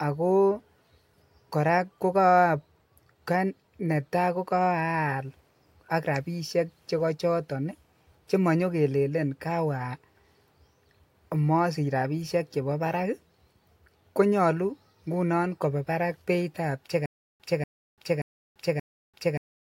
akoo kora ko kanetaa ko kaal ak rabishek chekochoton chemonyo kelelen kawee amosich rabishek chebo barak konyolu ng'unon kobaa Barak ng'unon beitab chekakisir